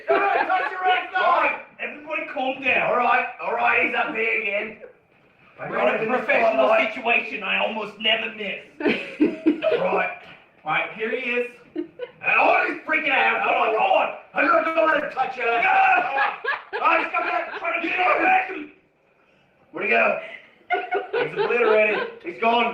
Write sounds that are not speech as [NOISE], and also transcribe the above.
Alright, touch your ass, Alright, everybody calm down. Alright, alright, he's up here again. We're in a professional situation I almost never miss. [LAUGHS] right. Right, here he is. And [LAUGHS] oh, he's freaking out. Oh, my God. I'm not going to let him touch you. No. Oh, oh he's coming out trying to get him. Where'd he go? He's obliterated. He's gone.